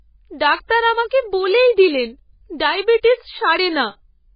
Doctor আমাকে বলেই দিলেন ডায়াবেটিস সারে না।